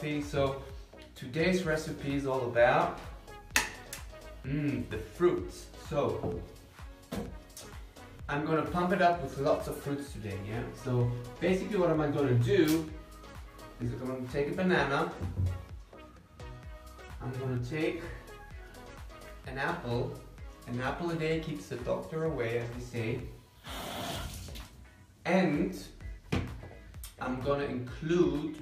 So today's recipe is all about mm, the fruits. So I'm gonna pump it up with lots of fruits today, yeah? So basically what am I gonna do is I'm going to take a banana, I'm going to take an apple, an apple a day keeps the doctor away as they say, and I'm going to include